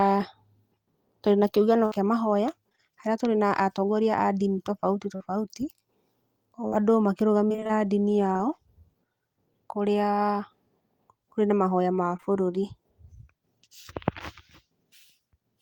a, tũrĩ na kĩũngano kĩa mahoya, harĩa tũrĩ na atongoria a ndini tobauti tobauti. O andũ makĩrũgamĩrĩra ndini yao, kũrĩa kurĩ na mahoya ma bũrũri.